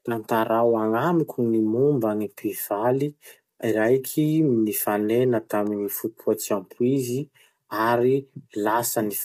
Tantarao agnamiko gny momba gny mpivaly raiky nifanena tamy gny fotoa tsy ampoizy ary lasa